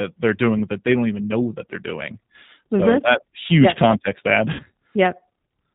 that they're doing that they don't even know that they're doing. Mm-hmm. So that huge yep. context add. Yep.